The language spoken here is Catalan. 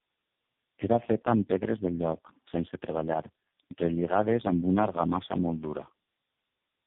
Era feta amb pedres del lloc, sense treballar, relligades amb una argamassa molt dura.